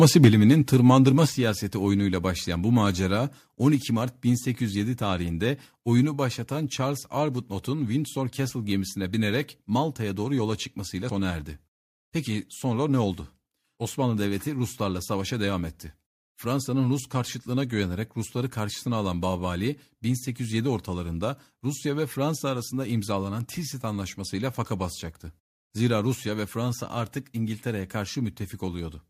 biliminin tırmandırma siyaseti oyunuyla başlayan bu macera 12 Mart 1807 tarihinde oyunu başlatan Charles Arbuthnot'un Windsor Castle gemisine binerek Malta'ya doğru yola çıkmasıyla sona erdi. Peki sonra ne oldu? Osmanlı Devleti Ruslarla savaşa devam etti. Fransa'nın Rus karşıtlığına güvenerek Rusları karşısına alan Babali, 1807 ortalarında Rusya ve Fransa arasında imzalanan Tilsit Anlaşması'yla faka basacaktı. Zira Rusya ve Fransa artık İngiltere'ye karşı müttefik oluyordu.